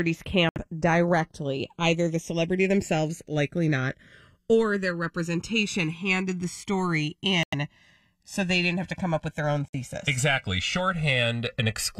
camp directly, either the celebrity themselves, likely not, or their representation handed the story in so they didn't have to come up with their own thesis. Exactly. Shorthand, an